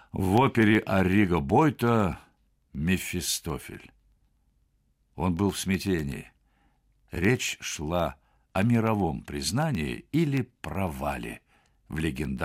в опере Ариго Бойта «Мефистофель». Он был в смятении. Речь шла о мировом признании или провале в легендарном